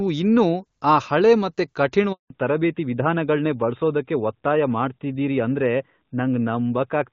ಇನ್ನೂ ಆ ಹಳೆ ಮತ್ತೆ ಕಠಿಣ್ವಾದ್ ತರಬೇತಿ ವಿಧಾನಗಳ್ನೇ ಬಳ್ಸೋದಕ್ಕೆ ಒತ್ತಾಯ ಮಾಡ್ತಿದೀರಿ ಅಂದ್ರೆ ನಂಗ್ ನಂಬಕ್ಕಾಗ್ತಿಲ್ಲ!